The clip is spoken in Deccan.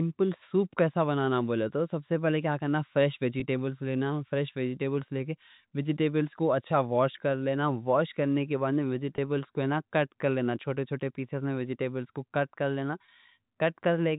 سمپل سوپ کیسا بنانا بولے تو سب سے پہلے کیا کرنا، فریش ویجیٹیبلز لینا فریش ویجیٹیبلز لے کے ویجیٹیبلز کو اچھا واش کر لینا واش کرنے کے بعد ویجیٹیبلز کو کٹ کر لینا، چھوٹے چھوٹے پیسز اس کے بعد